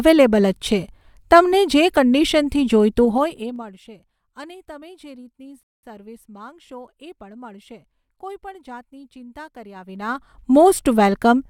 Available જ છે, તમને જે કંડિશનથી જોઈતું હોય એ મળશે અને તમે જે રીતની સર્વિસ માગશો એ પણ મળશે. કોઈ પણ જાતની ચિંતા કર્યા વિના મોસ્ટ વેલકમ